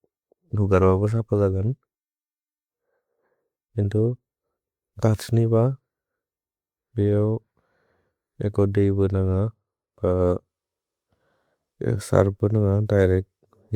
उगर्व ब सप जगन्। विन्दोव् कछ्नि ब बिऔ एको दैगन सर्पुलेन, दैगर, द्जिजु